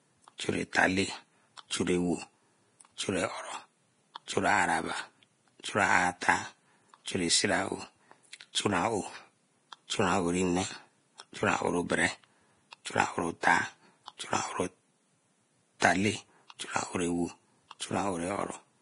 achun talle, chure atar, chura siraou, chura ouwe, chura ouwe nne, chura ouwe obere, chura ouwe ewo, chura ouwa